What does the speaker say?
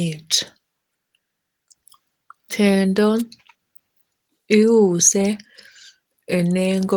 Kendo iuse e nengo